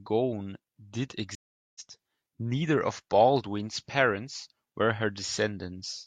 Boulogne did exist, neither of Baldwin's parents were her descendants.